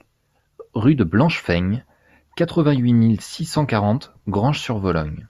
Rue de Blanchefeigne, quatre-vingt-huit mille six cent quarante Granges-sur-Vologne